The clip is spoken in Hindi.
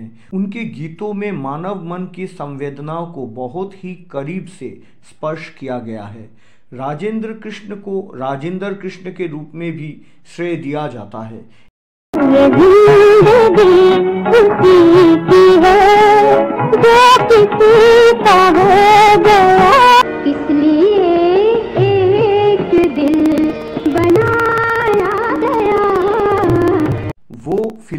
उनके गीतों में मानव मन की संवेदनाओं को बहुत ही करीब से स्पर्श किया गया है राजेंद्र कृष्ण को राजेंद्र कृष्ण के रूप में भी श्रेय दिया जाता है